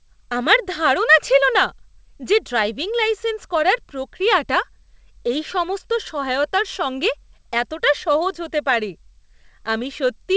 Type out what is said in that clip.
আমার ধারণা ছিল না যে ড্রাইভিং লাইসেন্স করার প্রক্রিয়াটা এই সমস্ত সহায়তার সঙ্গে এতটা সহজ হতে পারে। আমি সত্যিই